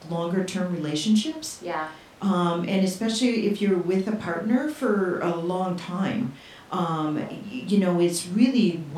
longer term relationships. Yeah. Um, and especially if you're with a partner for a long time, um, you know, it's really